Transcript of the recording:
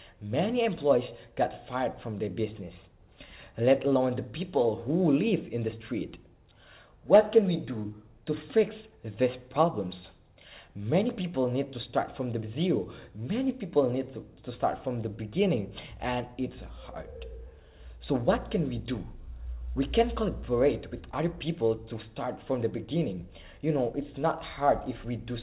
Many employees got fired from their business, let alone the people who live in the street. What can we do to fix these problems? Many people need to start from the zero. Many people need to, to start from the beginning, and it's hard. So, what can we do? we can collaborate with other people to start from the beginning. You know, it's not hard if we do